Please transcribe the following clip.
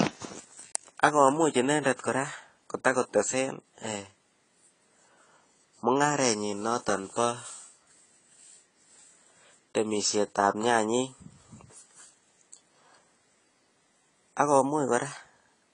ak komuch inendet kora kotagotesen mungarenyin noton bo temishet ab nyanyik, ak komuch kora